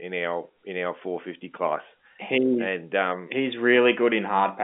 in our in our 450 class. He's, and um, he's really good in hard